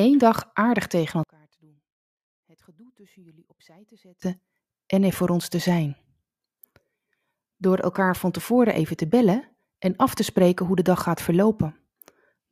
één dag aardig tegen elkaar te doen, het gedoe tussen jullie opzij te zetten en er voor ons te zijn. Door elkaar van tevoren even te bellen en af te spreken hoe de dag gaat verlopen.